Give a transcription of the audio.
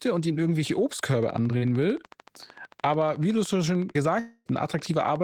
und ihnen irgendwelche Obstkörbe andrehen will. Aber wie du es schon gesagt ein attraktiver Arbeitgeber